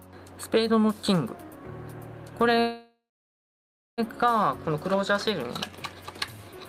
スペードのキングこれがこのクロージャーシールに